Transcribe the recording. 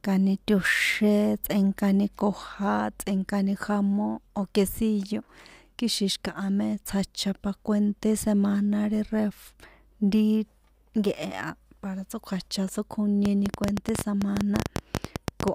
toxé tsꞌe̱nkani ko̱ja̱ tsꞌe̱nkani jamón quesillo kixin xi̱kaha mé tsjacha pa kuenté semana ri nkehe a para tsókjuacha tsókjonieni kuenté samana koha